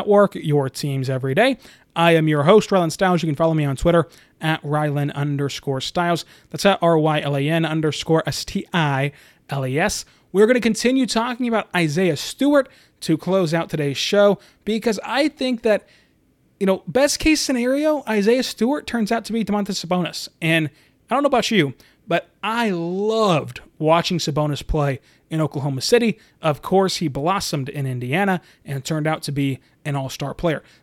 Network, your teams every day. I am your host, Rylan Stiles. You can follow me on Twitter at Rylan underscore Stiles. That's at R Y L A N underscore S T I L E S. We're going to continue talking about Isaiah Stewart to close out today's show because I think that, you know, best case scenario, Isaiah Stewart turns out to be Domantas Sabonis. And I don't know about you, but I loved watching Sabonis play in Oklahoma City. Of course, he blossomed in Indiana and turned out to be an all star player.